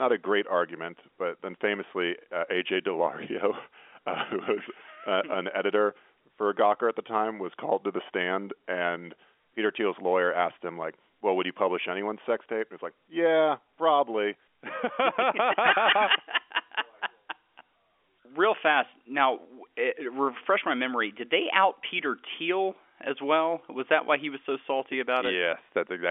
not a great argument, but then famously uh, AJ Daulerio, uh, who was uh, an editor for Gawker at the time, was called to the stand and. Peter Thiel's lawyer asked him, like, well, would you publish anyone's sex tape? And he's like, yeah, probably. real fast now refresh my memory did they out peter thiel as well? Was that why he was so salty about it? Yes, that's exactly